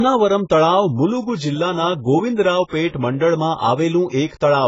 લખનાવરમ તળાવ મુલુગુ જિલ્લાના ગોવિંદરાવપેટ મંડળમાં આવેલું એક તળાવ